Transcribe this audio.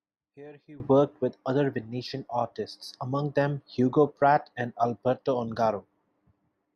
Here he worked with other Venetian artists, among them Hugo Pratt and Alberto Ongaro.